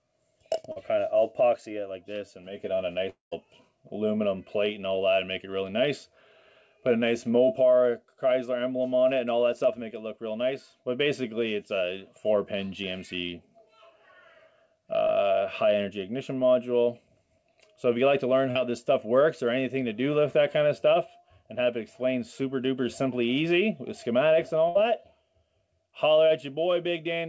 I'll kind of, I'll epoxy it like this and make it on a nice little aluminum plate and all that and make it really nice. Put a nice Mopar Chrysler emblem on it and all that stuff and make it look real nice. But basically it's a four pin GMC uh, high energy ignition module. So if you'd like to learn how this stuff works or anything to do with that kind of stuff and have it explained super duper simply easy with schematics and all that, holler at your boy Big Dan